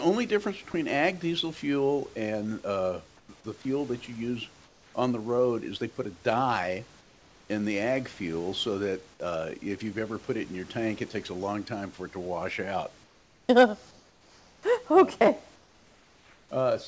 only difference between ag diesel fuel and uh, the fuel that you use on the road is they put a dye in the ag fuel so that uh, if you've ever put it in your tank, it takes a long time for it to wash out. okay. Uh,